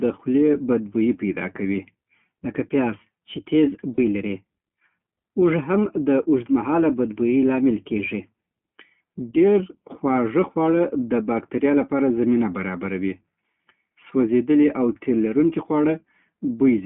د خولې بدبويي پیدا کوي. لکه پیاز چې تېز بوی لري. اوږه هم د اوږدمهاله بدبويي لامل کېږي. ډېر خوږ خواړه د باکتریا لپاره زمینه برابروي. سوځېدلي او تېل لرونکي خواړه بوی